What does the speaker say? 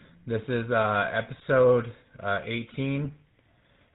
This is uh, episode uh, 18,